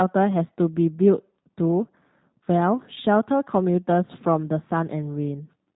shelter has to be built to well shelter commuters from the sun and rain